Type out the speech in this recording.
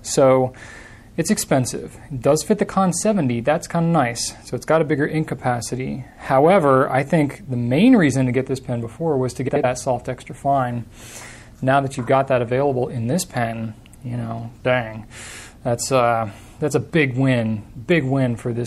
So it's expensive. It does fit the Con 70. That's kind of nice. So it's got a bigger ink capacity. However, I think the main reason to get this pen before was to get that soft extra fine. Now that you've got that available in this pen, you know, dang, that's uh, that's a big win, big win for this